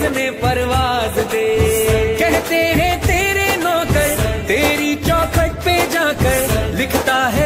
इसने परवाज दे कहते हैं तेरे नौकर तेरी चौखट पे जाकर लिखता है